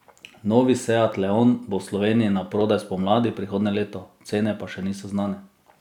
Novi seat leon bo v Sloveniji naprodaj spomladi prihodnje leto, cene pa še niso znane.